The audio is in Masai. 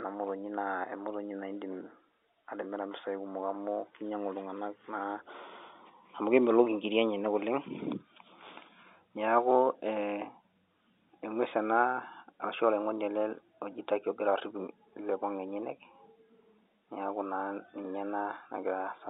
ena motonyi naa indiim atimira impisai kumok amu keinyiang'u iltung'anak naa amu kemelok inkirik enyanak oleng niaku eng'ues ena ashuua oloing'oni oji turkey ogira arip ilipong'a enyenyek niaku naa ninye ena nagira aasa tene.